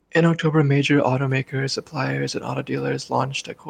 in October major Automakers suppliers Auto dealers launched the